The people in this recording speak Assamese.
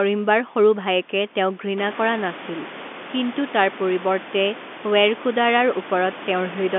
অৰিম্বাৰ সৰু ভায়েকে তেওঁক ঘৃণা কৰা নাছিল কিন্তু তাৰ পৰিৱৰ্তে ৱেৰকুদাৰাৰ ওপৰত তেওঁৰ হৃদয়